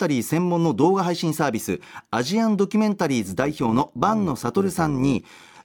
タリー専門の動画配信サービスアジアンドキュメンタリーズ代表の坂野悟さんに